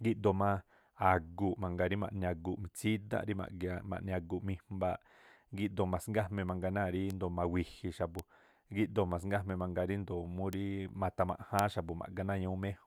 gíꞌdoo má aguu̱ mangaa rí ma̱ꞌni aguu̱ꞌ mitsídánꞌ rí ma̱ꞌgea ma̱ꞌni aguu̱ꞌ mijmbaaꞌ gíꞌdoo masgájme mangaa náa̱ ndoo̱ rí ma̱wi̱ji̱ xa̱bu̱, gíꞌdoo masgájme ríndoo̱ múríí ma̱tamaꞌjáán xa̱bu̱ ma̱ꞌga náa̱ ñawúu̱n